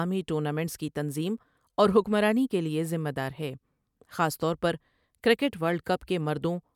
tournaments کی تنظیم اور حکمرانی کے لیے ذمہ دار ہے، خاص طور پر کرکٹ ورلڈ کپ کے مردوں